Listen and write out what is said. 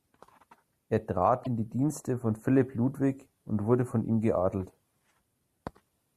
Er trat in die Dienste von Philipp Ludwig, und wurde von ihm geadelt.